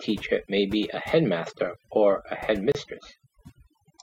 headteacher may be a headmaster or a headmistress